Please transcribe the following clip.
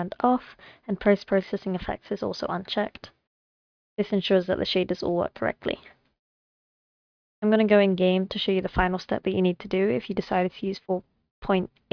off and post-processing effects is also unchecked. This ensures that the shaders all work correctly. I'm going to go in game to show you the final step that you need to do if you decided to use 4.8.